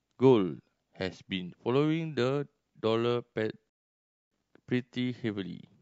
gold has been following the dollar pretty heavily